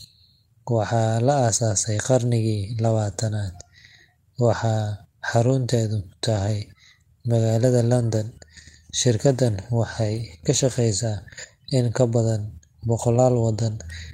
ka samaysan. Shirkaddan waxaa la aasaasay qarnigii 20-aad, gaar ahaan sanadkii 1902, waxaana xarunteedu tahay magaalada London. shirkadan waxay ka shaqeysaa in ka badan 100 waddan,